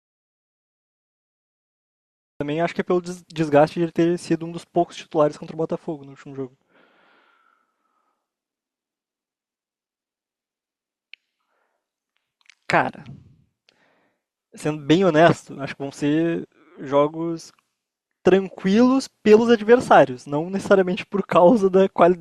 também acho que é pelo des- desgaste de ele ter sido um dos poucos titulares contra o Botafogo no último jogo. Cara, sendo bem honesto, acho que vão ser jogos tranquilos pelos adversários, não necessariamente por causa da qualidade